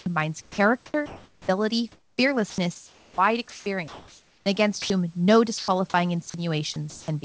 combines character, ability, fearlessness, and wide experience, and against whom no disqualifying insinuations can be